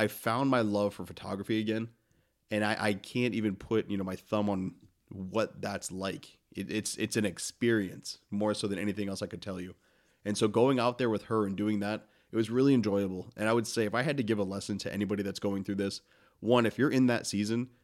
I found my love for photography again and I, I can't even put you know my thumb on what that's like. It, it's it's an experience more so than anything else I could tell you. And so going out there with her and doing that, it was really enjoyable. And I would say if I had to give a lesson to anybody that's going through this, one, if you're in that season